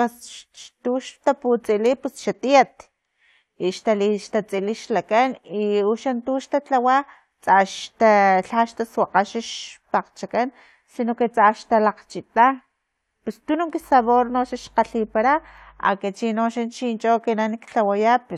kas tux taputsili pus xa tiat y xtali ta tsili xlakan i uxa tux talhawa tsa lhax tasuakga xpakgchakan sino que tsax talakgchita pus tunuk sabor no xkgalhipara akachino xachincho ekinan lhawaya pus